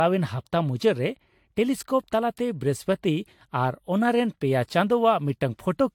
ᱪᱟᱞᱟᱣᱮᱱ ᱦᱟᱯᱛᱟ ᱢᱩᱪᱟᱹᱫ ᱨᱮ ᱴᱮᱞᱤᱥᱠᱳᱯ ᱛᱟᱞᱟᱛᱮ ᱵᱨᱤᱦᱚᱥᱯᱚᱛᱤ ᱟᱨ ᱚᱱᱟᱨᱮᱱ ᱯᱮᱭᱟ ᱪᱟᱸᱫᱳᱣᱟᱜ ᱢᱤᱫᱴᱟᱝ ᱯᱷᱳᱴᱳ